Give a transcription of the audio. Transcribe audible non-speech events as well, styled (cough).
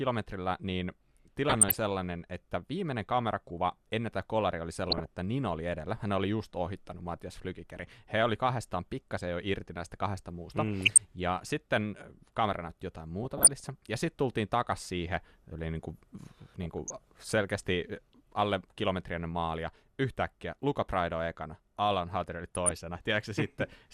kilometrillä niin – tilanne oli sellainen, että viimeinen kamerakuva ennen tätä kolari oli sellainen, että Nino oli edellä. Hän oli just ohittanut Matias Flykikeri. He oli kahdestaan pikkasen jo irti näistä kahdesta muusta. Mm. Ja sitten kamera näytti jotain muuta välissä. Ja sitten tultiin takaisin siihen, eli niin kuin, niin kuin selkeästi alle kilometrien maalia. Yhtäkkiä Luka Praido ekana, Alan Hunter oli toisena. Tiedätkö sitten, (laughs)